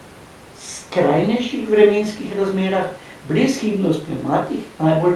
najskrajnejših vremenskih razmerah brezhibnost pnevmatik najbolj